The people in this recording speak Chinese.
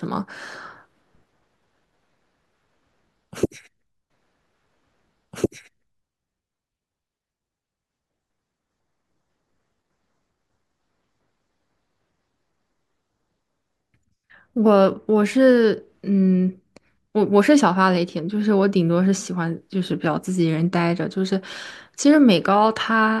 么，我我是嗯，我我是小发雷霆，就是我顶多是喜欢就是比较自己一人待着，就是其实美高它